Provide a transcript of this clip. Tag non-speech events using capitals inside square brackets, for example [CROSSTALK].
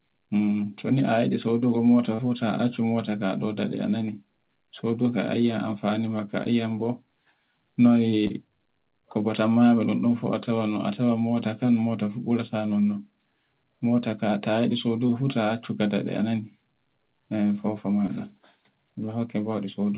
[HESITATION] to ni a yiɗi sodugo mota fu ta accu motanga dadu a naani, soduka ayiay amfani maga, a yiay mbo noy kobatammadun a tawai mota fu burata non, mota fu ta yidi accuka dade anani. Alla hokku bawde sodogo